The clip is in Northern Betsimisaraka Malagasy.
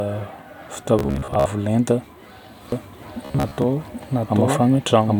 fitaovagna efa avo lenta natao hamafagna tragno,